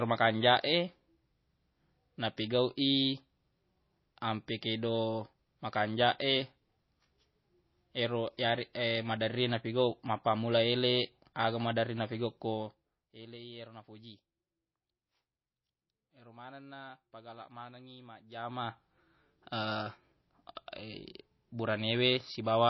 ero makanjaq e napigauq i ampe kedo makanjaq e ero- yare- maderri nafigauq mappammula eleq aga maderri nafegauq ko eleq i yero nafoji ero manenna pagalaq manengngi majjama burane we sibawa